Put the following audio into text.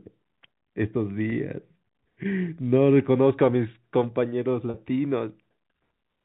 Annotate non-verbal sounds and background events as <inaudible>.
estos días. <laughs> No reconozco a mis compañeros latinos.